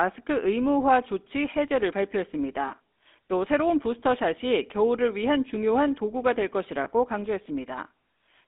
마스크 의무화 조치 해제를 발표했습니다. 또 새로운 부스터샷이 겨울을 위한 중요한 도구가 될 것이라고 강조했습니다.